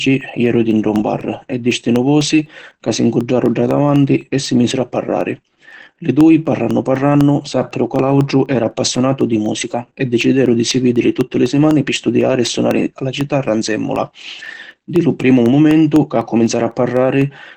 jeru dintra un bar e distinu vosi ca si ncuntraru dda davanti e si misiru a parrari. Li dui parrannu parrannu, sappiru ca l’autru era appassionatu di musica e decideru di si vidiri tutti li simani pi studiari e sunari la citarra nzummula. Di lu primu mumentu ca accuminzaru a parrari,